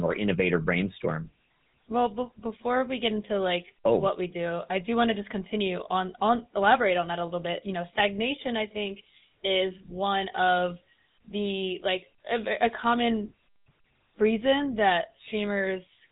or innovate or brainstorm well b- before we get into like oh. what we do i do want to just continue on on elaborate on that a little bit you know stagnation i think is one of the like a, a common reason that streamers